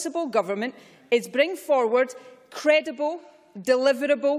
government is bring forward credible, deliverable